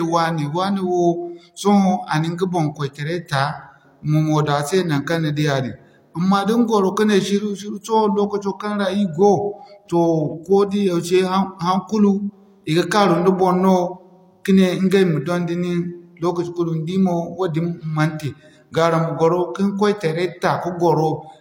waane. Waane wo sohõ a na ɲga boŋ kway taray ta, ma mo daŋ a se naŋkaŋ ni diya din. Amma da ni gwaro ka ne shiru-shiru sohõ lokaci kaŋ ra iri go toh ko da yaushe, hana kulu i ga kaarum ni boŋ no ka ne ŋgay ma donda nin lokaci kulu. Ni di mo wadin man te gaara ma gwaro kin kway taray ta